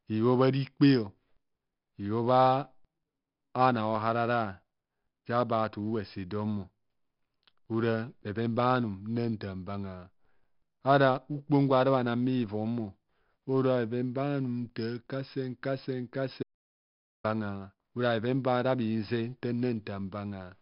ibhobhe ano aara ara ukpom gwa ahura bhang gwe ivon ora bheven ba hara bhinzeb nta nat ah mbanga